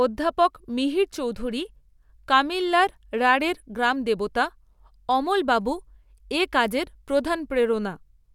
অধ্যাপক, মিহির চৌধুরী, কামিল্যার রাঢ়ের গ্রামদেবতা, অমলবাবুর, এ কাজের প্রধান প্রেরণা